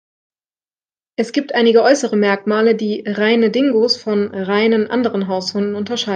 Es gibt einige äußere Merkmale, die „reine“ Dingos von „reinen“ anderen Haushunden unterscheiden.